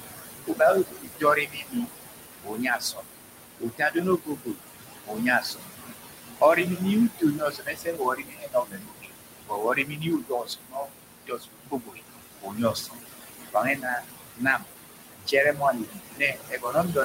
Ga yẹ odo uto ọrimini unyi asọm, uto adọ ogbogboi unyi asọm ọrimini yẹ uto unyi ọsọm ẹsẹ ere wa una ọvẹn ubi but wa ọrimini ujok ọsọm ọ, uto ọsọm ogbogboi wa nwẹ ena nam nchẹrẹ mọni dudu nne ẹgọnọ ye nda ọnegwa